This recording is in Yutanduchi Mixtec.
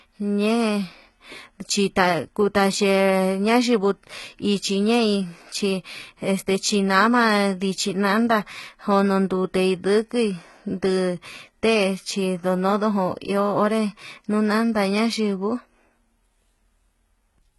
ñe'e chita kuta yee, ñee ñayinguu ichi ñei chi este nama ndichi nanda njono ndute nduki nduu te chidonodojo iho onré nunanda ña'a xhinguo,